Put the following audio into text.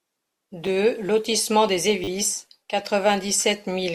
deux lotissement les Evis, quatre-vingt-dix-sept mille